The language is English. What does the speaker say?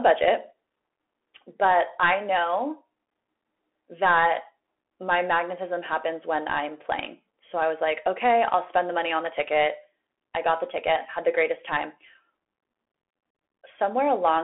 budget but I know that my magnetism happens when I'm playing. So I was like, okay, I'll spend the money on the ticket. I got the ticket, had the greatest time. Somewhere along